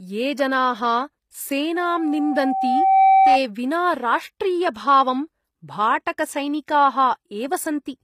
ये जनाः सेनां निन्दन्ति ते विना राष्ट्रियभावं भाटकसैनिकाः एव सन्ति।